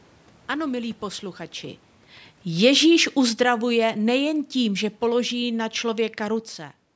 Ano, milí posluchači, Ježíš uzdravuje nejen tím, že položí na člověka ruce.